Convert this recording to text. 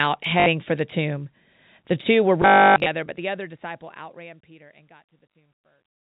out, heading for the tomb. The two were running together, but the other disciple outran Peter and got to the tomb first.